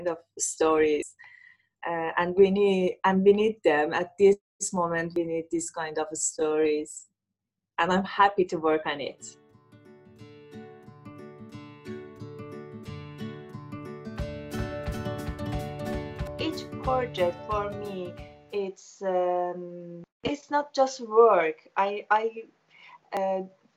of stories. Uh, and we need and we need them at this moment. We need this kind of stories, and I'm happy to work on it. project for me it's um, it's not just work i i uh,